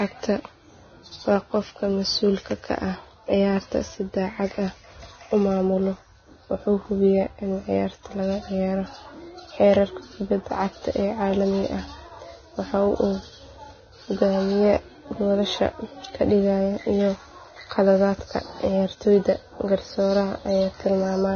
cagta waa qofka masuulka ka ah inuu ciyaarta si cadaalad ah u maamulo, waxuu hubiyaa in ciyaarta lagu ciyaaro xeerarka kubada cagta ee caalamiga ah, waxa uu go’aamiyaa goolasha la dhaliyay iyo khaladaadka ciyaartoyda, garsooraha ayaa tilmaama